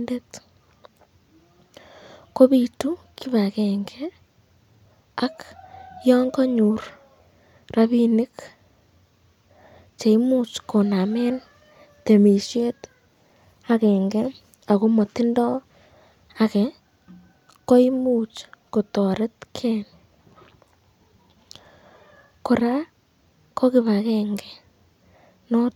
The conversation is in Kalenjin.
kobitu kipagenge ak yon kanyor rabinik cheimuch konamen temisiet agenge ago motindo age koimuch kotoreken kora ko kipagenge noton